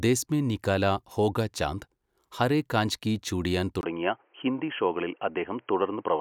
there's Mein Nikla Hoga Chand, Hare Kaanch Ki Chudiyan തുടങ്ങിയ ഹിന്ദി ഷോകളിൽ അദ്ദേഹം തുടർന്ന്